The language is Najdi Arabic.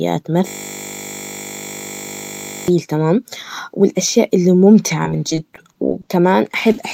مثلاً, تمام؟ والأشياء اللي ممتعة من جد, وكمان أحبب